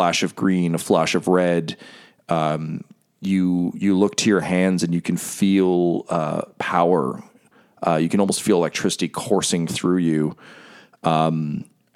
flash of green, a flash of red. Um, you you look to your hands and you can feel uh, power. Uh, you can almost feel electricity coursing through you. Um,